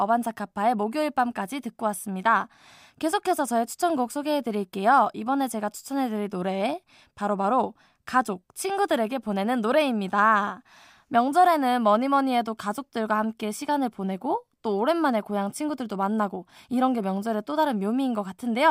어반자카파의 목요일 밤까지 듣고 왔습니다. 계속해서 저의 추천곡 소개해드릴게요. 이번에 제가 추천해드릴 노래 바로바로 바로 가족, 친구들에게 보내는 노래입니다. 명절에는 뭐니뭐니 뭐니 해도 가족들과 함께 시간을 보내고 또 오랜만에 고향 친구들도 만나고 이런 게 명절의 또 다른 묘미인 것 같은데요.